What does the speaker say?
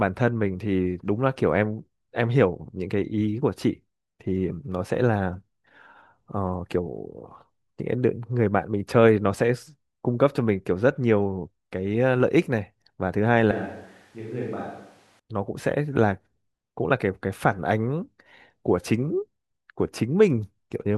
bản thân mình thì đúng là kiểu em em hiểu những cái ý của chị thì nó sẽ là ờ, kiểu những cái đứa- người bạn mình chơi nó sẽ s- cung cấp cho mình kiểu rất nhiều cái ờ, lợi ích này và thứ hai là những người bạn nó cũng sẽ là cũng là cái cái phản ánh của chính của chính mình kiểu như